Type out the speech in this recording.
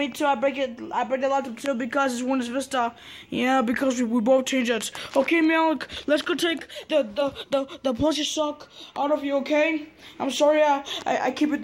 me too, I break it, I break the laptop too because it's Windows Vista. Yeah, because we, we both change it. Okay, Malik, let's go take the, the, the, the plushie sock out of you, okay? I'm sorry I, I, I keep it